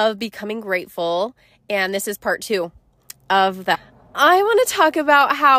of becoming grateful. And this is part two of I want to talk about how